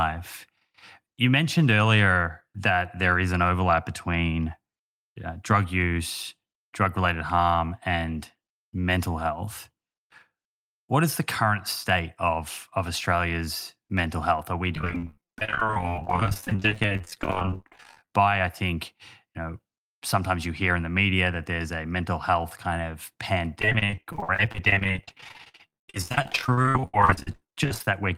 life. You mentioned earlier that there is an overlap between uh, drug use, drug related harm, and mental health. What is the current state of, of Australia's mental health? Are we doing better or worse than decades gone by? I think, you know, sometimes you hear in the media that there's a mental health kind of pandemic or epidemic. Is that true, or is it just that we're